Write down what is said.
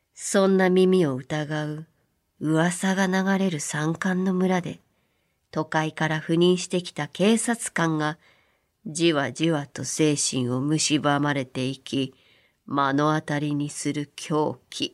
そんな耳を疑う噂が流れる山間の村で、都会から赴任してきた警察官が、じわじわと精神を蝕まれていき、目の当たりにする狂気。